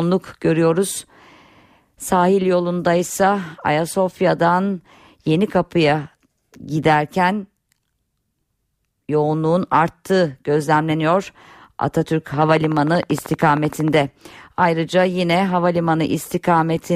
yoğunluk görüyoruz. Sahil yolundaysa Ayasofya'dan Yeni Kapı'ya giderken yoğunluğun arttığı gözlemleniyor. Atatürk Havalimanı istikametinde. Ayrıca yine havalimanı istikametinde